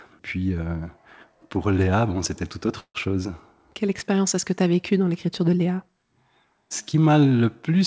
Puis, euh, pour Léa, bon, c'était tout autre chose. Quelle expérience est-ce que tu as vécue dans l'écriture de Léa ce qui m'a le plus